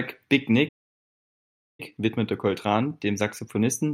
„Big Nick“ widmete Coltrane dem Saxophonisten